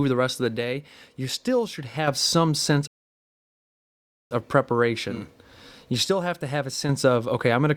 the rest of the day you still should have some sense of preparation mm. you still have to have a sense of okay i'm going to